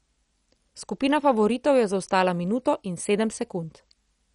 Skupina favoritov je zaostala minuto in sedem sekund.